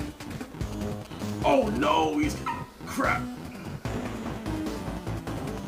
Oh no, he's crap.